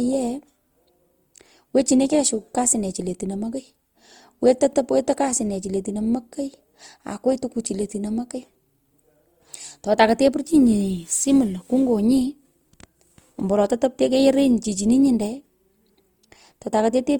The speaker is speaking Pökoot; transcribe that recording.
yee wechinikei shug kasinechi le atino mokoi. wetei kasinechi le atino mokoi aa kwigh le otino mokoi. Totuketo pirchinyi simu lo. kungonyi ambowolo to top to keyerenyi chichini nyinde tutukete tepenyi